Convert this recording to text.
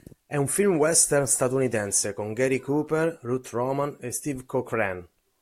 È un film western statunitense con Gary Cooper, Ruth Roman e Steve Cochran.